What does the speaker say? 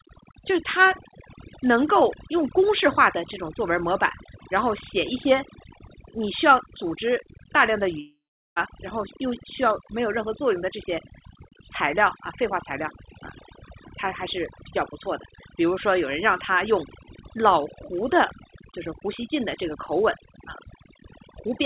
就是他能够用公式化的这种作文模板，然后写一些你需要组织大量的语吧？然后又需要没有任何作用的这些材料啊，废话材料啊，他还是比较不错的。比如说，有人让他用老胡的，就是胡锡进的这个口吻。湖边